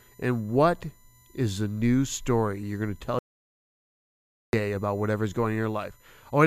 And what is the new story you're going to tell day about whatever's going in your life? Oh, I